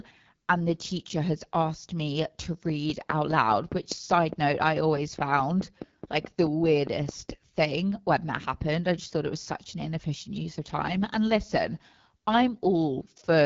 and the teacher has asked me to read out loud, which, side note, I always found like the weirdest thing when that happened. I just thought it was such an inefficient use of time. And listen, I'm all for